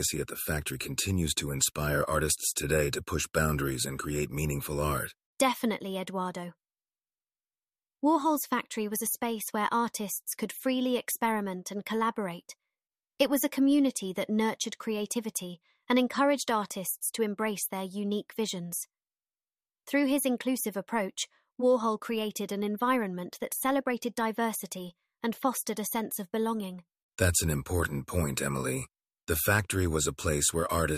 legacy at the factory continues to inspire artists today to push boundaries and create meaningful art. Definitely, Eduardo. Warhol's factory was a space where artists could freely experiment and collaborate. It was a community that nurtured creativity and encouraged artists to embrace their unique visions. Through his inclusive approach, Warhol created an environment that celebrated diversity and fostered a sense of belonging. That's an important point, Emily. The factory was a place where artists